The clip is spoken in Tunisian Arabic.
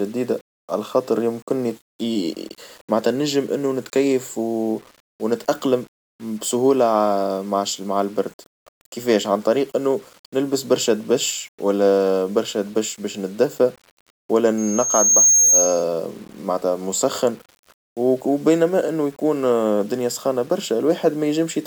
شديدة على خاطر يمكني معنتها نجم إنو نتكيف ونتأقلم بسهولة مع البرد كيفاش عن طريق إنو نلبس برشا تبش والا برشا تبش باش نتدفى والا نقعد معنتها مسخن وبينما إنو يكون دنيا سخانة برشا الواحد مينجمش